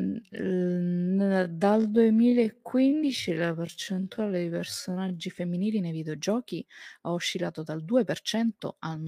mhmm, dal 2015 la percentuale di personaggi femminili nei videogiochi ha oscillato dal 2% al